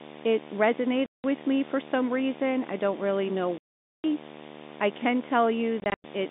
it resonated with me for some reason. I don't really know why. I can tell you that it